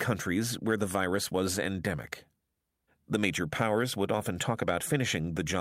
countries where the virus was endemic. The major powers would often talk about finishing the job